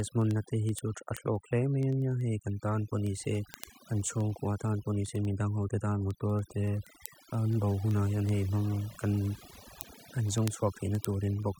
mona te hi tsu atlo'o klema ian ia hei kan ta'an poni se kan tso'n kua ta'an poni se mi nda'ng ho te ta'an motora te an bo'o huna ian hei mang kan zong tso'a ki na tori na boka